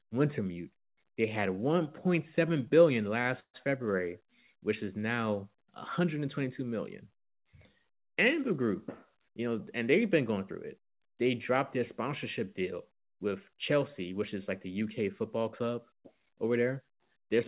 Wintermute, they had 1.7 billion last February, which is now 122 million. Amber Group, you know, and they've been going through it. They dropped their sponsorship deal with Chelsea, which is like the UK football club over there. Their